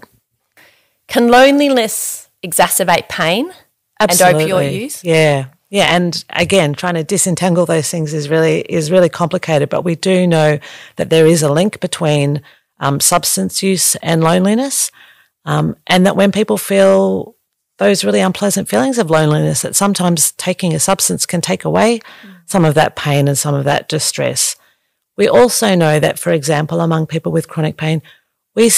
Can loneliness exacerbate pain? Absolutely. and opioid use. Yeah. Yeah, and again, trying to disentangle those things is really is really complicated. But we do know that there is a link between um, substance use and loneliness, um, and that when people feel those really unpleasant feelings of loneliness, that sometimes taking a substance can take away mm. some of that pain and some of that distress. We also know that, for example, among people with chronic pain, we